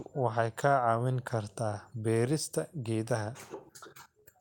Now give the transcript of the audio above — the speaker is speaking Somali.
waxay kaa caawin kartaa beerista geedaha.